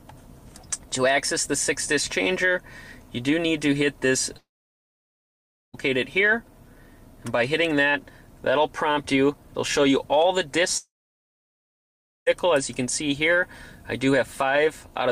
To access the six disc changer, you do need to hit this located here. And by hitting that, that'll prompt you. It'll show you all the discs vehicle. As you can see here, I do have five out